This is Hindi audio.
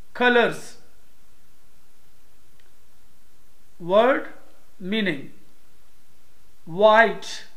colours word meaning white